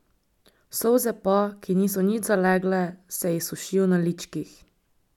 Solze pa, ki niso nič zalegle, se ji sušijo na ličkih.